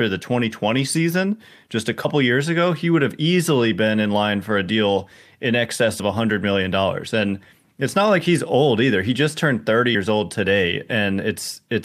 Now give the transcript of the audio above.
the 2020 season, just a couple years ago, he would have easily been in line for a deal in excess of $100 million. And it's not like he's old either. He just turned 30 years old today and it's it's